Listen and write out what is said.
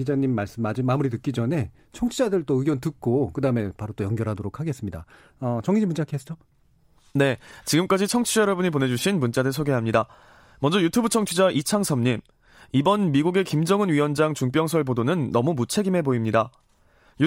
기자님 말씀 마저 마무리 듣기 전에 청취자들 도 의견 듣고 그다음에 바로 또 연결하도록 하겠습니다. 어, 정희진 문자 캐스터. 네, 지금까지 청취자 여러분이 보내주신 문자들 소개합니다. 먼저 유튜브 청취자 이창섭님, 이번 미국의 김정은 위원장 중병설 보도는 너무 무책임해 보입니다.